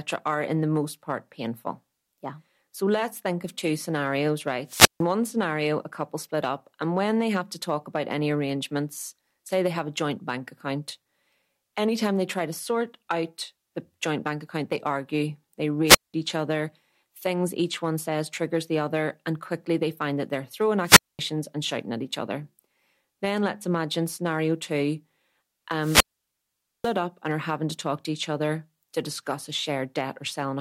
are in the most part painful. Yeah. So let's think of two scenarios, right? one scenario, a couple split up, and when they have to talk about any arrangements, say they have a joint bank account, anytime they try to sort out the joint bank account, they argue they rage at each other. Things each one says triggers the other, and quickly they find that they're throwing accusations and shouting at each other. Then let's imagine scenario two, um, up and are having to talk to each other to discuss a shared debt or selling a